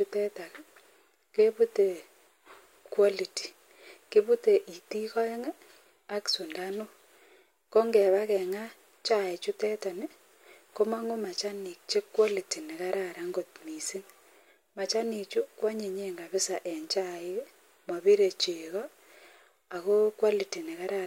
chutetan kebute quality kibute itik aeng ak sindanut kongeba kenga chaik chuteton komangu machanik Che quality kot mising machanik Chu koanyinyen kabisa en chaik akomabite chego ako quality nekararan